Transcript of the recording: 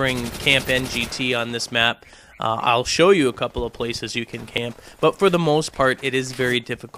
covering Camp NGT on this map, uh, I'll show you a couple of places you can camp, but for the most part, it is very difficult